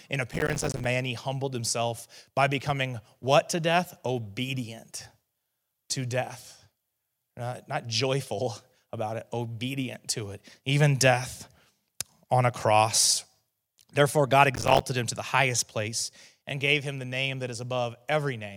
in appearance as a man, he humbled himself by becoming what to death? Obedient to death. Not, not joyful about it, obedient to it, even death on a cross. Therefore, God exalted him to the highest place and gave him the name that is above every name.